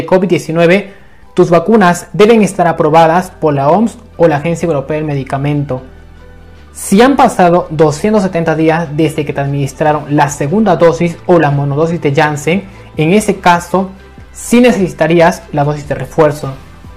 COVID-19, tus vacunas deben estar aprobadas por la OMS o la Agencia Europea del Medicamento. Si han pasado 270 días desde que te administraron la segunda dosis o la monodosis de Janssen, en ese caso sí necesitarías la dosis de refuerzo.